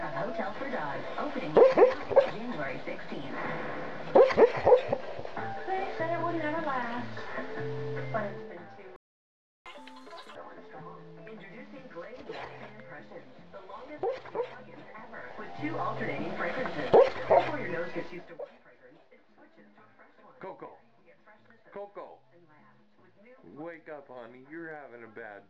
of Hotel for Dogs, opening January 16th. They said it would never last, but it's been two months, and you're still going strong. Introducing Glade Lasting Impressions, the longest fragrance ever, with two alternating fragrances. Before your nose gets used to one fragrance, it switches to a fresh one. Coco. Coco, wake up, honey. You're having a bad